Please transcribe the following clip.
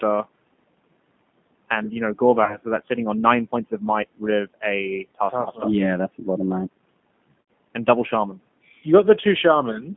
and, So- you know, Gorbag. So that's sitting on nine points of might with a Taskmaster. Taskmaster. Yeah, that's a lot of Might. And double Shaman. You got the two shamans.